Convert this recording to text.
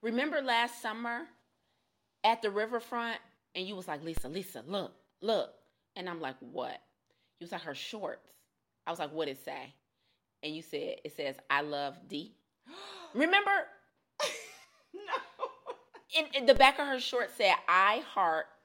Remember last summer at the riverfront, and you was like, Lisa, Lisa, look, look, and I'm like, what? You was like her shorts. I was like, what it say? And you said it says I love D. Remember. in, in the back of her short said I heart